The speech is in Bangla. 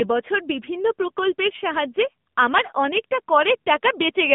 এবছর বিভিন্ন প্রকল্পের সাহায্যে আমার অনেকটা করের টাকা বেঁচে